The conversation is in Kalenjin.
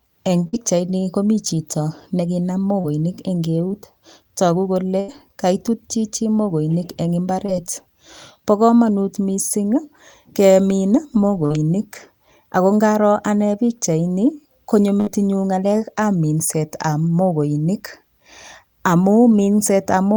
Eng pikchaini komi chito nekinam mokoinik eng keut toku kole kaitut chichi mokoinik eng imbaret bo komonut mising kemin mokoining ako ngaroo anee pikchaini konyo metinyu ngalek ab minset ab mokoinik amu minset ab